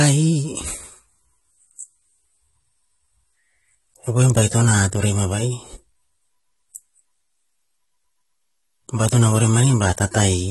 kaka'ih", weh to va baiton a hat vurue ma va'ih, baitono vuren ma mani ba tata'hi,